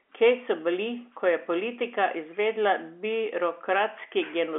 Kje so bili, ko je politika izvedla birokratski